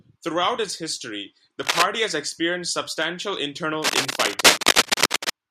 Throughout its history, the party has experienced substantial internal infighting.